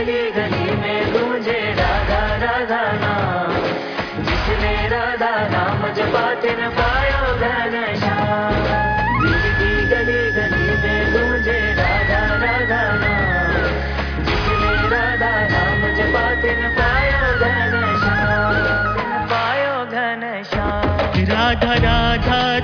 Radha Radha